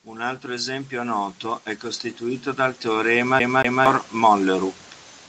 Un altro esempio noto è costituito dal teorema Bohr-Mollerup.